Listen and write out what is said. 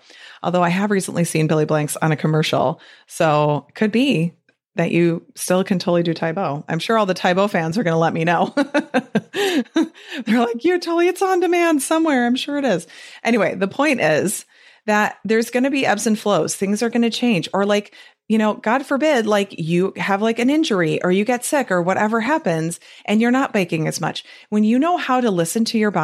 Although I have recently seen Billy Blanks on a commercial. So could be that you still can totally do Tae Bo. I'm sure all the Tae Bo fans are going to let me know. They're like, you're totally, it's on demand somewhere. I'm sure it is. Anyway, the point is that there's going to be ebbs and flows. Things are going to change. Or like you know, God forbid, like you have like an injury or you get sick or whatever happens and you're not baking as much. When you know how to listen to your